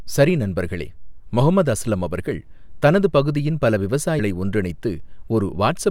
சரி நண்பர்களே, மொஹம்மத் அஸ்லம் அவர்கள் தனது பகுதியின் பல விவசாயிகளை ஒன்றிணைத்து ஒரு வாட்ஸப்